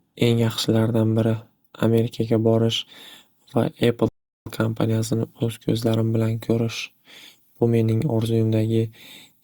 eng yaxshilardan biri amerikaga borish va apple kompaniyasini o'z ko'zlarim bilan ko'rish bu meni orzuyimdagi